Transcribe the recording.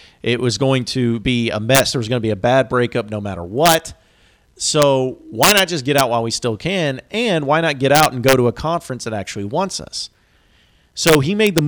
It was going to be a mess. There was going to be a bad breakup no matter what. So why not just get out while we still can, and why not get out and go to a conference that actually wants us? So he made the